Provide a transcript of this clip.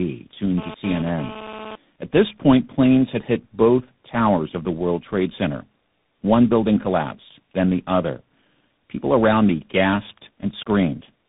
tuned to CNN. At this point, planes had hit both towers of the World Trade Center. One building collapsed, then the other. People around me gasped and screamed.